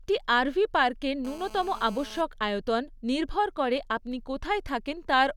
একটি আরভি পার্কের ন্যূনতম আবশ্যক আয়তন নির্ভর করে আপনি কোথায় থাকেন তার